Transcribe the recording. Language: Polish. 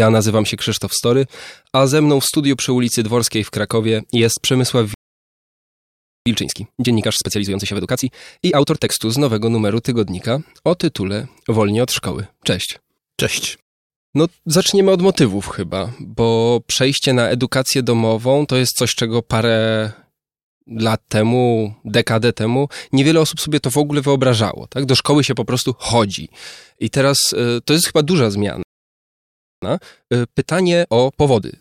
nazywam się Krzysztof Story, a ze mną w studiu przy ulicy Dworskiej w Krakowie jest Przemysław Wilczyński, dziennikarz specjalizujący się w edukacji i autor tekstu z nowego numeru Tygodnika o tytule Wolnie od szkoły. Cześć. Cześć. No, zaczniemy od motywów chyba, bo przejście na edukację domową to jest coś, czego parę lat temu, dekadę temu, niewiele osób sobie to w ogóle wyobrażało. Tak? Do szkoły się po prostu chodzi. I teraz e, to jest chyba duża zmiana. E, pytanie o powody